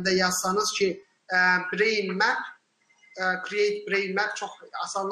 yazsanız ki, ə, e, brain map, ə, e, create brain map çox asanlıqla